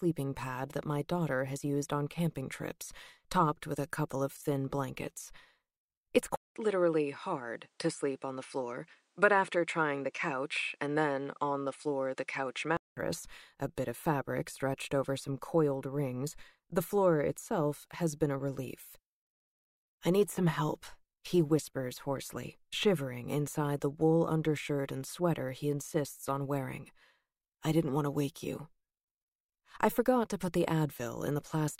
sleeping pad that my daughter has used on camping trips, topped with a couple of thin blankets. It's quite literally hard to sleep on the floor, but after trying the couch and then on the floor the couch mattress, a bit of fabric stretched over some coiled rings, the floor itself has been a relief. I need some help, he whispers hoarsely, shivering inside the wool undershirt and sweater he insists on wearing. I didn't want to wake you. I forgot to put the Advil in the plastic